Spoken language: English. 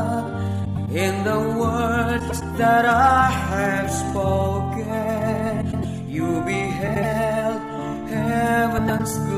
in the words that I have spoken, you beheld heaven's